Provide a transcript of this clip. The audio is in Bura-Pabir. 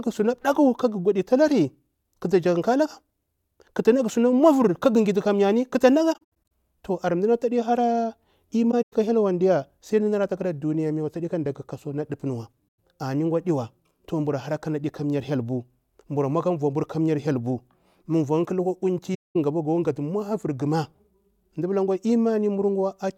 suna bdaku kagu goditari kata jakunkha laga kata naga suna mwavir kagu ngita kamirni kata naga to a mdanati tadi hara imani ka hyel wan diya sai mdanatu tadeka duniyawa wamiwa daya ndaka ka suna dupin wa ani ngwa adiwa toh mbura hara kanaɗi kamyar hyel bu, mburu mwa ka vumburu kamyar hyel bu ma vunkha lukwa kunci ghatu mwavir ghama, mda pila imanir adeya ta